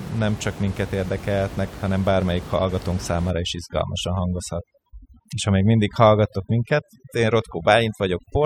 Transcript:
nem csak minket érdekelhetnek, hanem bármelyik hallgatónk számára is izgalmasan hangozhat. És ha még mindig hallgattok minket, én Rotko Bálint vagyok,